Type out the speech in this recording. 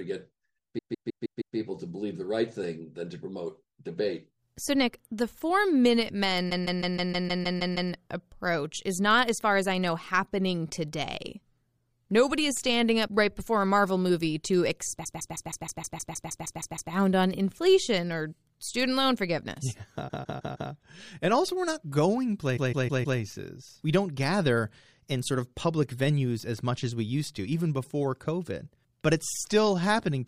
to get people to believe the right thing than to promote debate. So, Nick, the four minute men approach is not, as far as I know, happening today. Nobody is standing up right before a Marvel movie to expound on inflation or student loan forgiveness. Yeah. And also, we're not going places. We don't gather in sort of public venues as much as we used to, even before COVID. But it's still happening